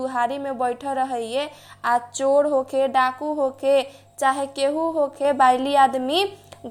दुहरी मे बैठल रहैये। आ चोर होखे चाहे डाकु होखे चाहे केहु होखे बैली आदमी